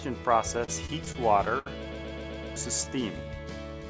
process heats water produces steam.